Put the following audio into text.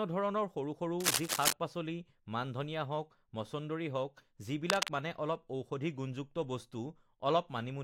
ধৰণৰ সৰু-সৰু যি শাক পাচলি ugh মানধনীয়া হওঁক মচোন্দৰী হওঁক যিবিলাক মানে অলপ ঔষধি গুণযুক্ত বস্তু অলপ মানিমুনি